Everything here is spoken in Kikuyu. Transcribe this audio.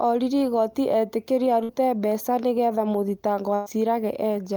oririe igoti etĩkĩrio arute mbeca nĩgetha mũthitangwo acirage e nja